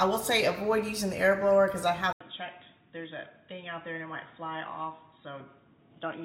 I will say avoid using the air blower because I haven't checked. There's a thing out there and it might fly off, so don't